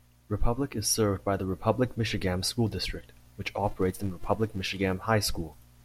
Republic is served by the Republic-Michigamme School District, which operates the Republic-Michigamme High School.